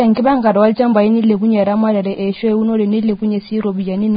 enkipangare olchampai neilepunyie eramatare eshua eunore neilepunyie sii ropiyiani